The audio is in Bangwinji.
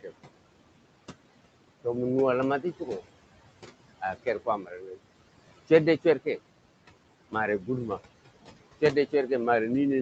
ker kwaamar to mi nuwa luma ti chuko aker kwamaronin chwet de chwerke, mare gulma chwetde chwerke mare ninin